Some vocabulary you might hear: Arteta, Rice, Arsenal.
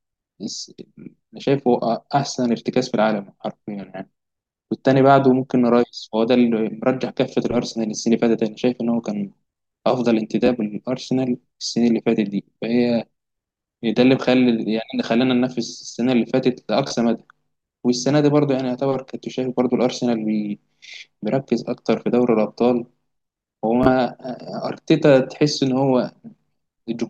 اس- أنا شايفه أحسن ارتكاز في العالم حرفيا يعني والتاني بعده ممكن رايس فهو ده اللي مرجح كفة الأرسنال السنة اللي فاتت أنا شايف إن هو كان أفضل انتداب للأرسنال السنة اللي فاتت دي فهي ده اللي مخلي يعني اللي خلانا ننافس السنة اللي فاتت لأقصى مدى والسنة دي برضه يعني يعتبر كنت شايف برضه الأرسنال بي- بيركز أكتر في دوري الأبطال وما أرتيتا تحس إن هو الجمهور